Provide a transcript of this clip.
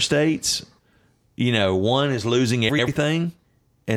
interstates. You know, one is losing everything, and